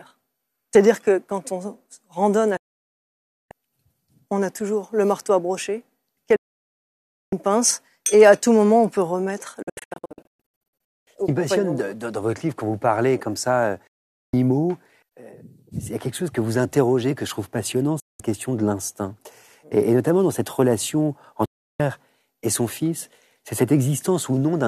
C'est-à-dire que quand on randonne à on a toujours le marteau à brocher, quelques une pince, et à tout moment, on peut remettre le fer. Euh, ce qui passionne dans votre livre, quand vous parlez comme ça euh, d'animaux, euh, il y a quelque chose que vous interrogez que je trouve passionnant, c'est question de l'instinct. Et, notamment dans cette relation entre père et son fils, c'est cette existence ou non d'un